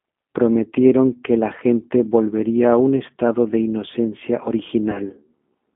Prometieron que la gente volvería a un estado de inocencia original.